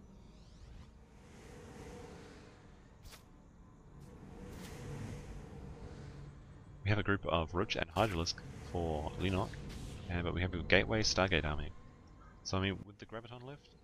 We have a group of Roach and Hydralisk for Leenock, uh, but we have a Gateway Stargate army. So I mean, with the Graviton lift,